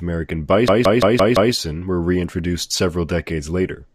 American bison were reintroduced several decades later.